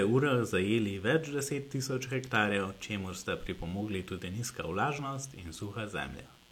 urah zajeli več deset tisoč hektarjev, čemur sta pripomogli tudi nizka vlažnost in suha zemlja.